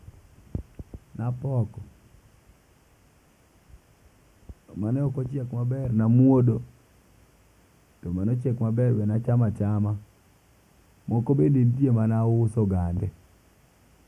napoko mane oko chiek maber namuodo, kendo mochiek maber nachama chama. Moko be ntie mana uso gande